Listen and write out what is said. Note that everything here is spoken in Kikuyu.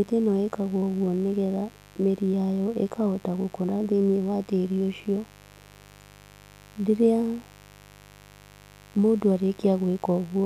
mĩtĩ ĩno ĩkagwo ũgwo, nĩgetha mĩri yayo ĩkahota gũkũra thĩiniĩ wa tĩri ũcio, rĩrĩa mũndũ arĩkia gwĩka ũguo,